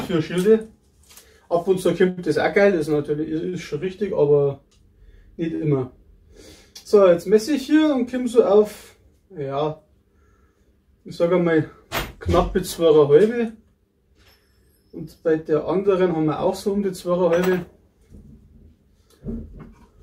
vier Schilde. Ab und zu kommt das auch geil, das ist natürlich ist schon richtig, aber nicht immer. So, jetzt messe ich hier und komme so auf, ja, ich sage mal knappe 2,5. Und bei der anderen haben wir auch so um die 2,5.